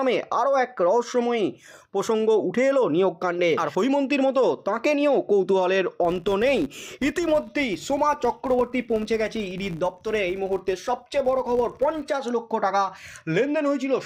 নামে আরও এক রহস্যময়ী প্রসঙ্গ উঠে এলো নিয়োগকাণ্ডে আর হৈমন্তীর মতো তাকে নিয়েও কৌতূহলের অন্ত নেই ইতিমধ্যেই সোমা চক্রবর্তী পৌঁছে গেছে ইডির দপ্তরে এই মুহূর্তে সবচেয়ে বড় খবর পঞ্চাশ লক্ষ টাকা লেনদেন হয়েছিল